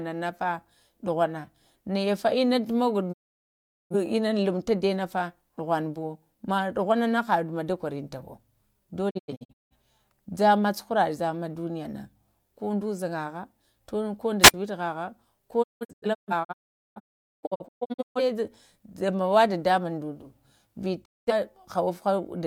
maɗanafa ɗuhuna nayafa ina tumoguɗa, ina lumŋ tadiyanafa ɗuvunbuwa, ma ɗuvunana hadu da kworawo hadu da kwarantawo dola na, jamma fu haraŋa dunəyana, ko ɗu-uzəngaha, ko da ghluwituhaha, ko da zəɗa laŋbaha, ko da wa ko moto jamawaka da undu ta hawifa dadamuŋm